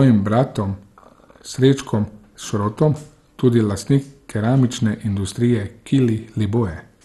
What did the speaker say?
svojim bratom Srečkom Šrotom tudi lastnik keramične industrije Kili Liboje.